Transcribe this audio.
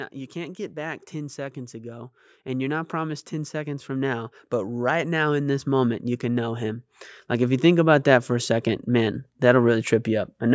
not you can't get back 10 seconds ago and you're not promised 10 seconds from now, but right now in this moment you can know him. Like if you think about that for a second, man, that'll really trip you up. I know